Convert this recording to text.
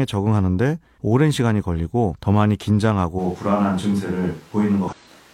적응하는데 오랜 시간이 걸리고 더 많이 긴장하고 불안한 증세를 보이는 것